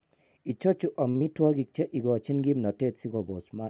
Ichuchuch amitwogik che ikochin kimnatet si kobos maat.